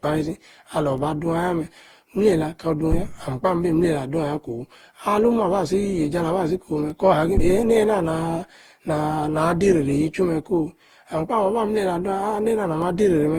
alor-ba-du-ayah-meh mlei-la kor dun-yah, dmkpa-bi mlei-la-adun-ayah kofu, alo-mu aba-si-yii yeji ala-ba-si-kofu-meh, kor-hagim eeehei neina-naaah-nah-na-diri-ri yichwu meh kob, amkpa, ba-mlei-la adun-ayah, aah neina-na-ma diri-ri-meh